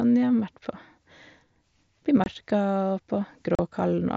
Trondhjem, vært på oppi marka og på Gråkallen og...